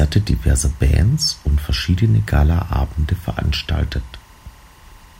diverser Bands und verschiedene Gala-Abende veranstaltet.